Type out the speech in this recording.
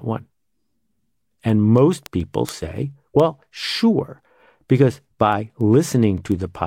one. And most people say, Well, sure because by listening to the